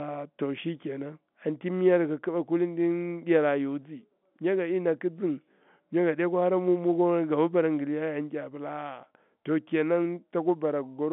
to shikenan, mi yar ƙiɓa kulini tin yara yutsi, mmya nga adina ƙinzing, mmnya nga awe kwa hara muk muk wain ga kwa bara ngil yarya anti yar pila aa, to kenan ta kwa bara goro